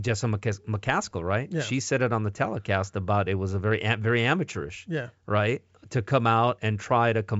Jessica McCas- McCaskill, right? Yeah. She said it on the telecast about it was a very, very amateurish. Yeah. Right. To come out and try to